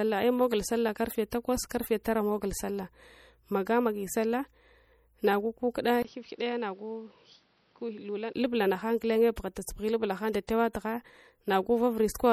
sallah ai mogul sallah karfe takwas karfe tara mogul sallah magamagi sallah nagu kukuda ghifghidaya nagu ghi lubla naghan gulenye buhatus bughi lupla hang datewa dugha nagu vavure suk oh